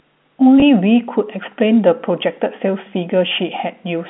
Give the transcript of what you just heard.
only Wee could explain the projected sales figure she had used